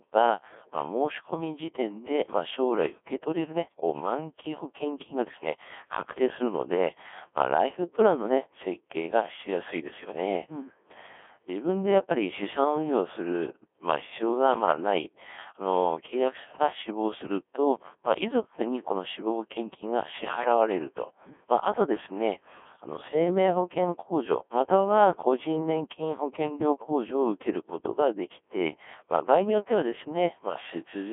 ば、まあ、申し込み時点で、まあ、将来受け取れるね、こう、満期保険金がですね、確定するので、まあ、ライフプランのね、設計がしやすいですよね。うん自分でやっぱり資産運用するまあ、必要がまあない。あの、契約者が死亡すると、まあ、遺族にこの死亡保険金が支払われると。うん、まあ、あとですね、あの、生命保険控除、または個人年金保険料控除を受けることができて、まあ、場合によってはですね、まあ、節